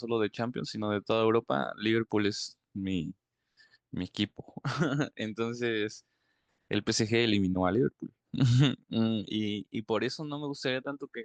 solo de Champions, sino de toda Europa, Liverpool es mi, mi equipo. Entonces, el PSG eliminó a Liverpool. Mm, Y, y por eso no me gustaría tanto que